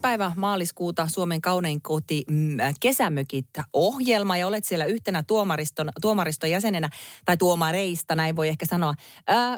päivä maaliskuuta Suomen kaunein koti mm, kesämökit ohjelma ja olet siellä yhtenä tuomariston, tuomariston jäsenenä tai tuomareista, näin voi ehkä sanoa. Äh,